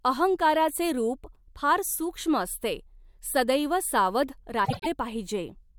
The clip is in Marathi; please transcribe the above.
अहंकाराचे रूप फार सूक्ष्म असते, सदैव सावध राहिले पाहिजे.